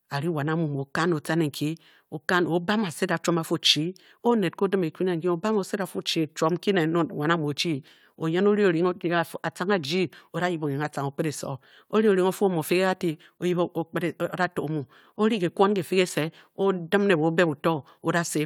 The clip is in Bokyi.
a- ring wan a mu mu o-kan o-tca ne nk, o-kan, o-o banejhe ba sed a chiom ba fu o- chi, oned nke o dim ekwune nyi o-bam ba sed a ba- fu chi chiom nki nen ne wan amu ochi, oyen o-ri, oring a tcang o-kped eso, o-ri o-ri o-fu o mu o-fü ke ka ti o yip o- da to amu, o ri o-fu ekwon e- fü ke se, o- dim ne bo-o be o- da sa